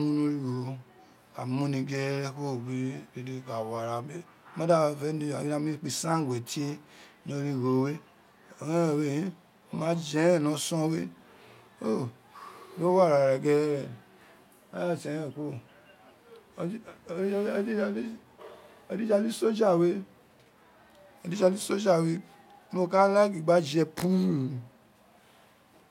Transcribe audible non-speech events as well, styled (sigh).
mu ni ghere kuro di dede gba wara omanda fe ni a gin di a mu akpisangue tie ni origho we, eren we wó mà jé eren ni ọsọn o dọ wó ara ré ghere wó mà dà tse eren kuro (hesitation) ojijala-isojai we ojijala-isoja we di mo ka like gba je epuro,